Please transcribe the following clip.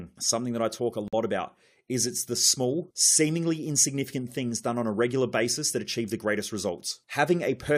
something that I talk a lot about is it's the small, seemingly insignificant things done on a regular basis that achieve the greatest results. Having a perfect